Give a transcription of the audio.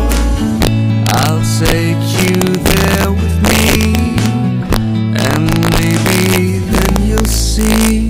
I'll take you there with me, and maybe then you'll see